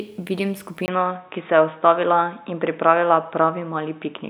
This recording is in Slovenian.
vidim skupino, ki se je ustavila in pripravila pravi mali piknik.